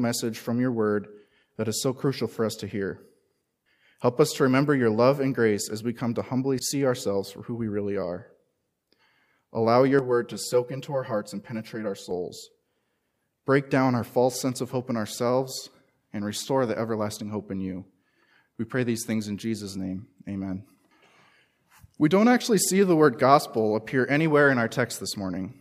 message from your word that is so crucial for us to hear. Help us to remember your love and grace as we come to humbly see ourselves for who we really are. Allow your word to soak into our hearts and penetrate our souls break down our false sense of hope in ourselves, and restore the everlasting hope in you. We pray these things in Jesus' name. Amen. We don't actually see the word gospel appear anywhere in our text this morning.